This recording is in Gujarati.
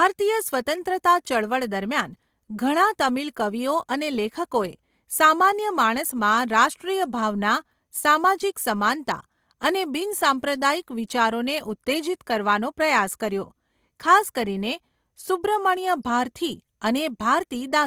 ભારતીય સ્વતંત્રતા ચળવળ દરમિયાન, ઘણા તમિલ કવિઓ અને લેખકોએ સામાન્ય માણસમાં રાષ્ટ્રીય ભાવના, સામાજિક સમાનતા અને બિનસાંપ્રદાયિક વિચારોને ઉત્તેજિત કરવાનો પ્રયાસ કર્યો, ખાસ કરીને સુબ્રમણ્ય ભારથી અને ભારતીદાસન.